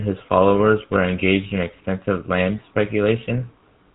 his followers were engaged in extensive land speculation